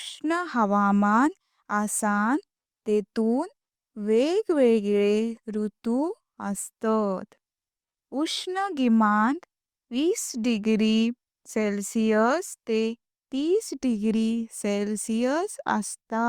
हवामान आसान तेतुन वेगवेगले ऋतु अस्तात। उष्ण गिमांत विस डिग्री सेल्सियस तेह तिस डिग्री सेल्सियस असता,